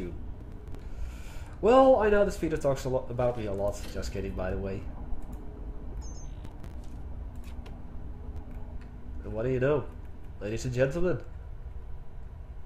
you. Well, I know this Peter talks a lot about me a lot. Just kidding, by the way. what do you know? Ladies and gentlemen,